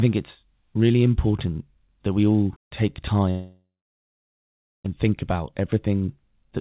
think it's really important that we all take time and think about everything